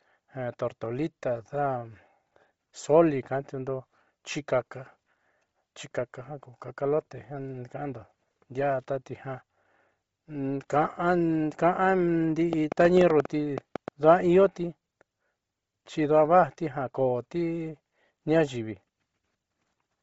tortolita, ta zoli ka'antiundo chikaka ku cacalote, joi ka'ando ndiaa tati ja ka'an ka'an ndii ta ñerruti dua'a iioti xi duaa vaajti ja dua'an kooti nuun ayiivi.